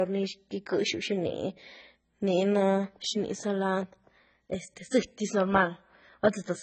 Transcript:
nix guiquëxu xiny nii na’, ¿zhini za lany?, este, zëty dis normal, val za th